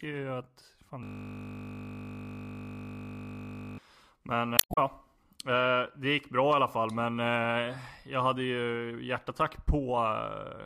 ju att fan, det Men, eh, ja, ja. Det gick bra i alla fall, men jag hade ju hjärtattack på